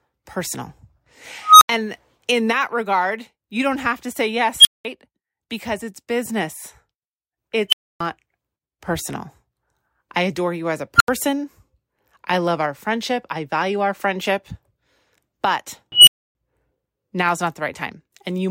personal. And in that regard, you don't have to say yes, right? Because it's business. It's not personal. I adore you as a person. I love our friendship. I value our friendship. But now's not the right time. And you